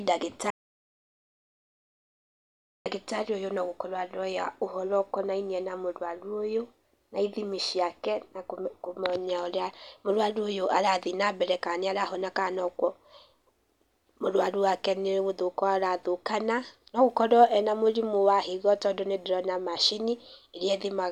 ndagĩtarĩ ndagĩtarĩ ũyũ no gũkorwo aroya ũhoro ũkonainie na mũrwaru ũyũ, na ithimi ciake na kũmenya ũrĩa mũrwarũ ũyũ arathĩe na mbere kana nĩ arahona kana no kũ ũrwaru wake nĩ gũthũka ũrathũkana, na gũkorwo ena mũrimũ wa higo, tondũ nĩ ndĩrona macini irĩa ithimaga